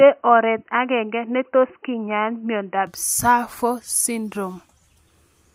oret ag'eng'e netos kinyae miondop SAPHO Syndrome